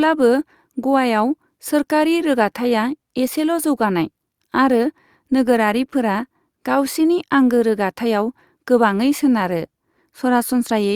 थेवब्लाबो, ग'वाआव सोरखारि रोगाथाइआ एसेल' जौगानाय, आरो नोगोरारिफोरा गावसिनि आंगो रोगाथाइआव गोबाङै सोनारो, सरासनस्रायै